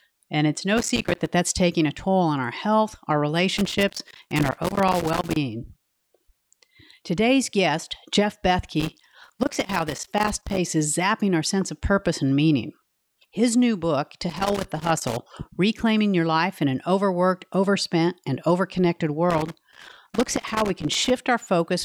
And it's no secret that that's taking a toll on our health, our relationships, and our overall well being. Today's guest, Jeff Bethke, looks at how this fast pace is zapping our sense of purpose and meaning. His new book, To Hell with the Hustle Reclaiming Your Life in an Overworked, Overspent, and Overconnected World, looks at how we can shift our focus